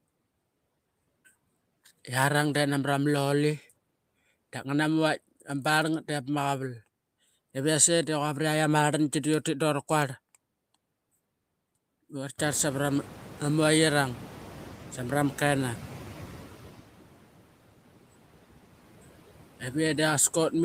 i arang de namarama loli qana ngana ma wait ama barlngat, de ngat pama qaval, eriase de qua variait ama rlangi de qua utit dura kuarl bura tiarlat samatngat samarama mung marama kenaii. Evie de qaitas utmit